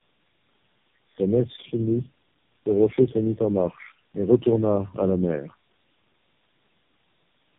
Sa messe finie, le rocher se mit en marche et retourna à la mer.